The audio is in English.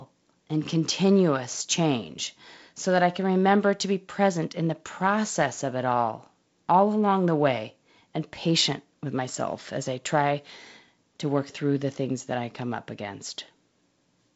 and continuous change so that I can remember to be present in the process of it all all along the way and patient with myself as I try to work through the things that I come up against.